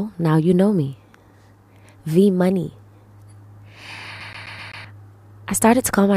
now you know me. V Money. I started to call